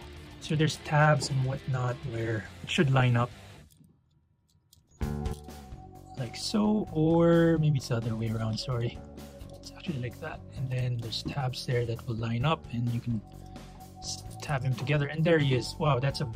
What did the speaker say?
So there's tabs and whatnot where it should line up. Like so, or maybe it's the other way around, sorry. It's actually like that. And then there's tabs there that will line up and you can tab them together. And there he is. Wow, that's a